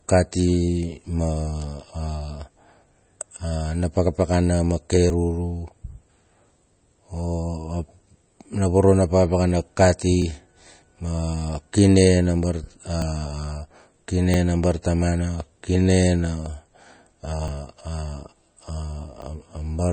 kati ma na paka pakana ma ke ruru, ap na voro na paka pakana kati a a kine na bar a a kine na bartamana, a kine na